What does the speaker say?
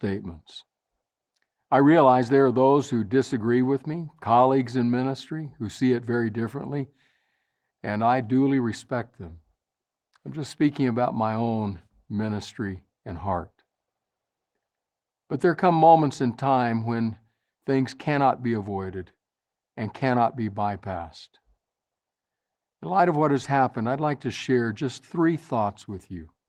statements. I realize there are those who disagree with me, colleagues in ministry who see it very differently, and I duly respect them. I'm just speaking about my own ministry and heart. But there come moments in time when things cannot be avoided and cannot be bypassed. In light of what has happened, I'd like to share just three thoughts with you.